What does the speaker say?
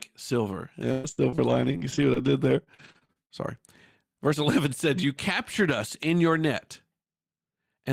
silver." Yeah, silver lining. You see what I did there? Sorry. Verse 11 said, You captured us in your net and